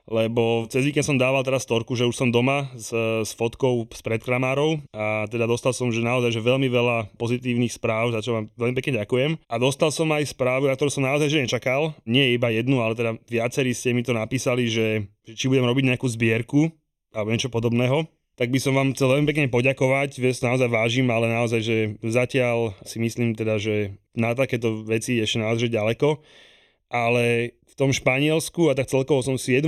lebo cez víkend som dával teraz storku, že už som doma s, s fotkou z predkramárov a teda dostal som, že naozaj, že veľmi veľa pozitívnych správ, za čo vám veľmi pekne ďakujem. A dostal som aj správu, na ktorú som naozaj, že nečakal. Nie iba jednu, ale teda viacerí ste mi to napísali, že či budem robiť nejakú zbierku alebo niečo podobného tak by som vám chcel veľmi pekne poďakovať, vieš, naozaj vážim, ale naozaj, že zatiaľ si myslím teda, že na takéto veci ešte naozaj ďaleko, ale v tom Španielsku a tak celkovo som si jednu